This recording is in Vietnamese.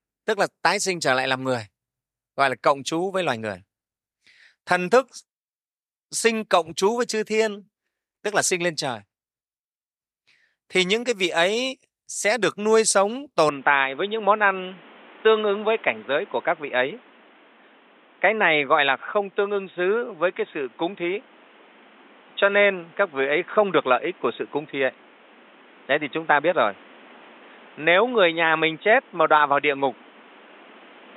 tức là tái sinh trở lại làm người gọi là cộng chú với loài người thần thức sinh cộng chú với chư thiên tức là sinh lên trời thì những cái vị ấy sẽ được nuôi sống tồn tại với những món ăn tương ứng với cảnh giới của các vị ấy cái này gọi là không tương ứng xứ với cái sự cúng thí cho nên các vị ấy không được lợi ích của sự cúng thí ấy đấy thì chúng ta biết rồi nếu người nhà mình chết mà đọa vào địa ngục